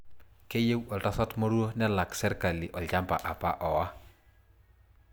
Keyieu Oltasat Moruo nelak serkali olchamba apa owa.